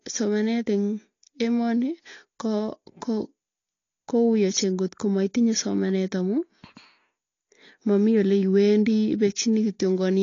Somanet ing emoni ko ko koui ochei kotko maitinye somanet amuu, mamii oleiwendii ipekchini kiityongan